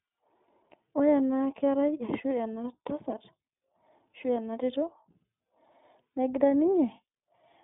Ore ena kerai ashu ena tasat, ashu ena tito, negira ninye